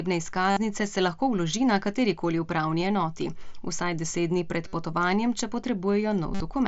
izkaznice se lahko vloži na katerikoli upravni enoti, vsaj deset dni pred potovanjem, če potrebujejo nov